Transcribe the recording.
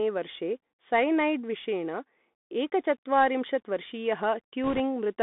वर्षे सयनैड् विषेण एकचत्वारिंशत् वर्षीयः ट्युरिङ्ग् मृतः।